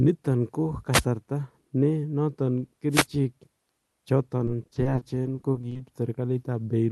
Niton ko kasarta ne noton kericheek choton che yachen kokiiib serikaliit ab Beirut.